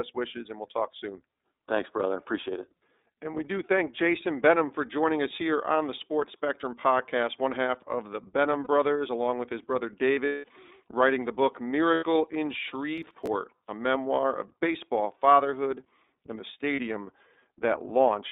Best wishes, and we'll talk soon. Thanks, brother. Appreciate it. And we do thank Jason Benham for joining us here on the Sports Spectrum podcast, one half of the Benham brothers, along with his brother David, writing the book Miracle in Shreveport, a memoir of baseball, fatherhood, and the stadium that launched